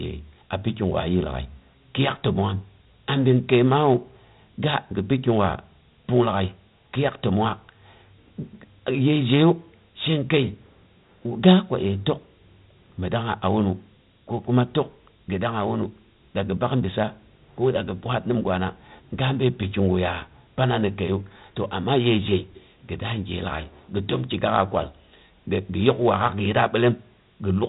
əi, api kigwa yiiya lag'ai, kɨiyak təmongngam a bin kəi maa wu ga gi pi kigwa pung lag'ai kɨiyaa təmong ngaan. Yəi zheyu shen kəi, to ga ko əi tək mi dangna a wunu, ko kuma tək gi dangnga a wuna da gi bak bissa ko dagi bwaat ningwana ga bəi pi kigu ya pana ni kəiyu. To amma ye zhe gi daa gyeye lag'ai gi təm kigaak'a karal. gi yok waak'aak gi yitra bilom ai gin